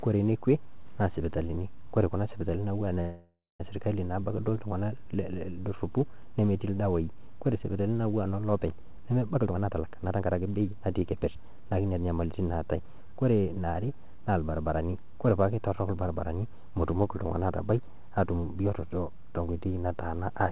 Ore ene Kwe naa sipitalini ore Kuna sipitalini naa ene sirkali naabak duo ake iltung'anak ledoropu nemetii ildawaii. Ore sipitalini naaku inoolopeng' nemebaki iltung'anak aatalak naa tengaraki Bei natii keperr, neeku Nena nyamalitin naatae, ore eniare naa ilbarabarani, ore paa ketorronok ilbarabarani metumoki iltung'anak aatabai atum bioto to tenkoitoi nataana